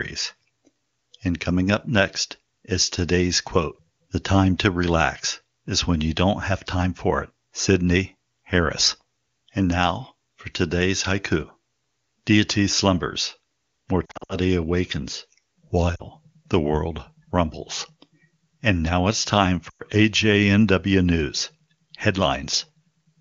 series. And coming up next is today's quote The time to relax is when you don't have time for it. Sydney Harris. And now for today's haiku Deity slumbers, mortality awakens, while the world rumbles. And now it's time for AJNW News. Headlines